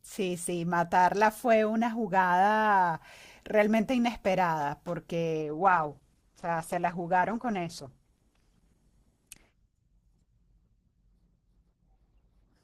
sí, sí, matarla fue una jugada realmente inesperada, porque wow, o sea, se la jugaron con eso.